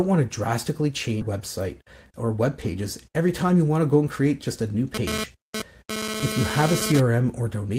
want to drastically change website or web pages every time you want to go and create just a new page. If you have a CRM or donation